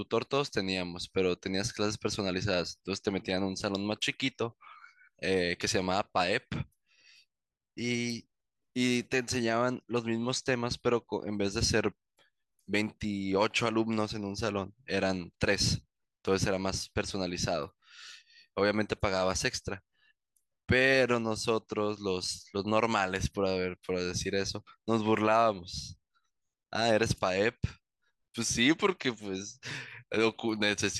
Tutor todos teníamos, pero tenías clases personalizadas. Entonces te metían a un salón más chiquito eh, que se llamaba PAEP y, y te enseñaban los mismos temas, pero co- en vez de ser 28 alumnos en un salón, eran tres. Entonces era más personalizado. Obviamente pagabas extra pero nosotros, los, los normales, por, haber, por decir eso, nos burlábamos. Ah, eres PAEP. Pues sí, porque pues ocu- necesitas